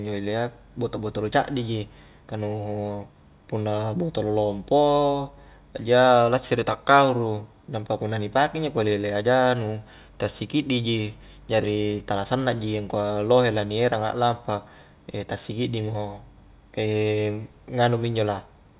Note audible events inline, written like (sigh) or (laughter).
ilea, boto-botolo caddi ji, ka nu punna botolo lompo, bajjia lassiri takkahuru nampa punna ni pake injo pole ilea ja, nu tassikiddi ji jari tala sanna ji angkua lohe la ni erang a'lampa (hesitation) ta sikiddi mo (hesitation) nganu mi injo la